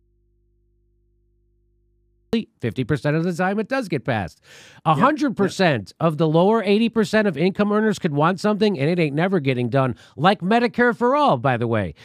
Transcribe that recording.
10% 50% of the time it does get passed. 100% of the lower 80% of income earners could want something and it ain't never getting done, like Medicare for All, by the way,